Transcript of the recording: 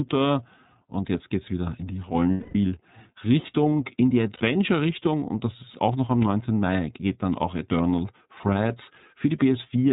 und jetzt geht's wieder in die Rollenspielrichtung, in die Adventure-Richtung. Und das ist auch noch am 19. Mai geht dann auch Eternal Threads für die PS4,